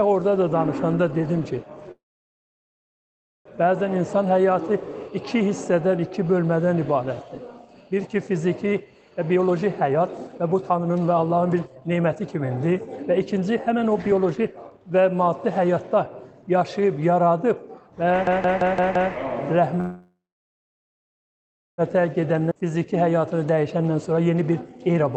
orada da danışanda dedim ki, bəzən insan həyatı iki hissədən, iki bölmədən ibarətdir. Bir ki, fiziki və bioloji həyat və bu Tanrının və Allahın bir neməti kimindir və ikinci həmən o bioloji və maddi həyatda yaşayıb, yaradıb və rəhmətə gedəndən fiziki həyatını dəyişəndən sonra yeni bir era